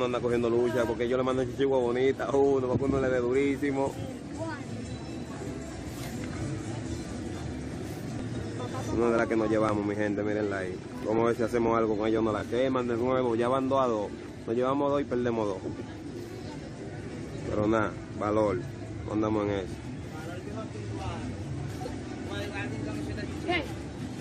anda cogiendo lucha, porque yo le mando chichigua bonita a uno, porque uno le ve durísimo. Una de las que nos llevamos, mi gente, mirenla ahí. Vamos a ver si hacemos algo con ellos, no la queman de nuevo. Ya van dos a dos. Nos llevamos dos y perdemos dos. Pero nada, valor. andamos en eso.